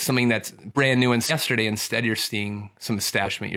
something that's brand new and yesterday. Instead, you're seeing some establishment. You're